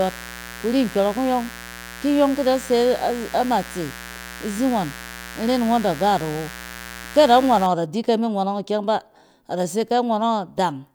ayↄↄt, kuri nkyↄrↄk inyↄng, in ren ngↄn da gaat awo. Kɛ da ngↄnↄng a da di kɛ ama ngↄnↄng ikyɛng baa da se kɛ angↄnↄↄg a dang